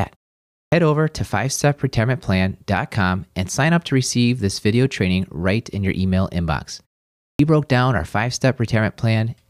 that. Head over to 5stepretirementplan.com and sign up to receive this video training right in your email inbox. We broke down our 5-step retirement plan